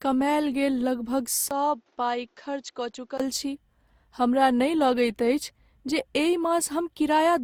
कमायल गेल लगभग सब पाइ खर्च कऽ चुकल छी। हमरा नहि लगैत अछि जे एहि मास हम किराया